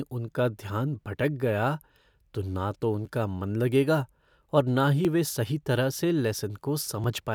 उनका ध्यान भटक गया, तो ना तो उनका मन लगेगा और ना ही वे सही तरह से लेसन को समझ